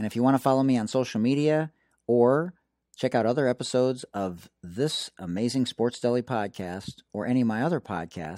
And if you want to follow me on social media or check out other episodes of this amazing Sports Deli podcast or any of my other podcasts,